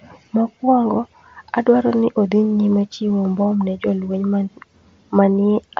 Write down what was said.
Mokwongo, odwaro ni odhi nyime chiwo mbom ne jolweny manie